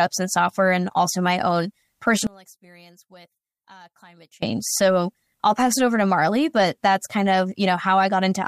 and software and also my own personal experience with uh, climate change. So I'll pass it over to Marley, but that's kind of you know how I got into